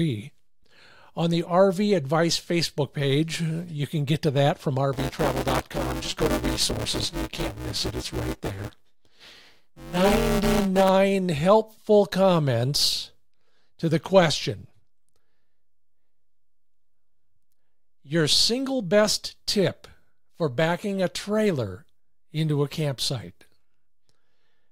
agree on the RV Advice Facebook page. You can get to that from rvtravel.com. Just go to resources and you can't miss it, it's right there. 99 helpful comments to the question Your single best tip for backing a trailer into a campsite.